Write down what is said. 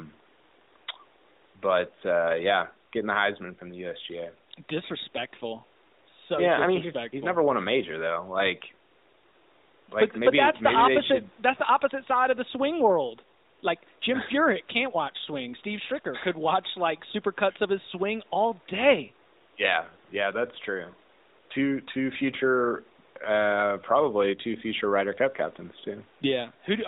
but uh, yeah, getting the Heisman from the USGA. Disrespectful. So yeah, I mean, he's, he's never won a major though. Like, like but, maybe, but that's the opposite. Should... That's the opposite side of the swing world. Like Jim Furyk can't watch swing. Steve Stricker could watch like supercuts of his swing all day. Yeah, yeah, that's true. Two two future uh probably two future Ryder Cup captains too. Yeah. Who do,